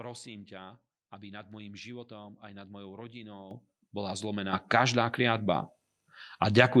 prosím ťa, aby nad mojim životom aj nad mojou rodinou bola zlomená každá kliatba. A